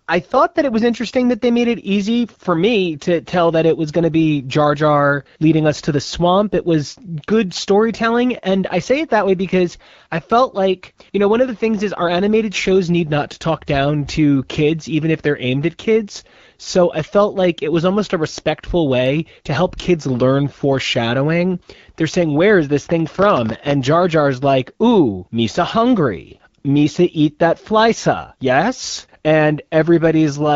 I thought that it was interesting that they made it easy for me to tell that it was going to be Jar Jar leading us to the swamp. It was good storytelling. And I say it that way because I felt like, you know, one of the things is our animated shows need not to talk down to kids, even if they're aimed at kids. So I felt like it was almost a respectful way to help kids learn foreshadowing. They're saying, Where is this thing from? And Jar Jar's like, Ooh, Misa hungry. Misa eat that flysa. Yes? and everybody's